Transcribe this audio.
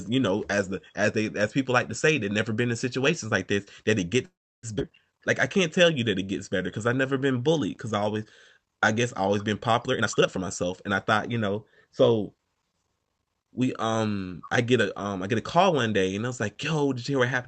you know as the as they as people like to say they've never been in situations like this that it gets better like i can't tell you that it gets better because i've never been bullied because i always i guess i always been popular and i stood up for myself and i thought you know so we um i get a um i get a call one day and i was like yo did you hear what happened